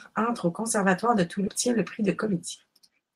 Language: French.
entre au conservatoire de Toulouse obtient le prix de comédie.